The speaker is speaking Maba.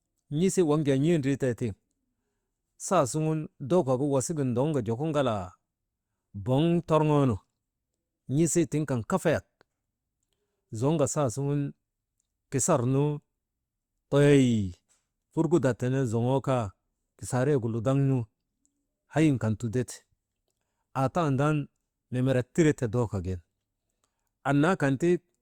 n̰isii waŋ jaa n̰ee ndriitee tiŋ, saasuŋun dookogu wasigin ndoŋka juko ŋalaa boŋ torŋoonu n̰isii tiŋ kan kafayak zoŋka saa suŋun kisarnu toyoy furgudaa tee zoŋoo kaa, kisaarayegu ludaŋnu hayin kan tudete, aataandan memeret tirete dookogin annaa kan ti,